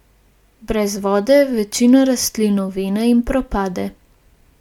Brez vode večina rastlin ovene in propade.